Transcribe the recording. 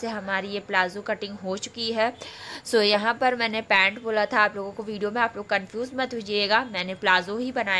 से हमारी ये प्लाजो कटिंग हो चुकी है सो यहाँ पर मैंने पैंट बोला था आप लोगों को वीडियो में आप लोग कन्फ्यूज़ मत होइएगा मैंने प्लाजो ही बनाया